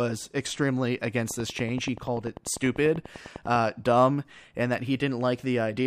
was extremely against this change. He called it stupid, uh, dumb, and that he didn't like the idea.